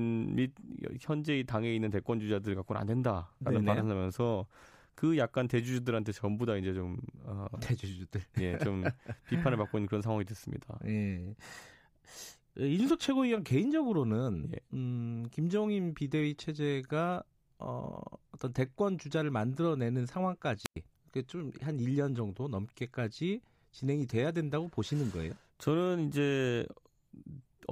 및 현재 당에 있는 대권 주자들 갖고는 안 된다라는 네네. 발언하면서 그 약간 대주주들한테 전부 다 이제 좀 어, 대주주들 예 좀 비판을 받고 있는 그런 상황이 됐습니다. 예. 예 이준석 최고위원 개인적으로는 예. 음, 김종인 비대위 체제가 어, 어떤 대권 주자를 만들어내는 상황까지 좀한 1년 정도 넘게까지 진행이 돼야 된다고 보시는 거예요? 저는 이제